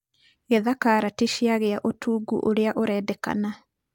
Getha karati ciagĩa ũtungu ũrĩa ũrendekana.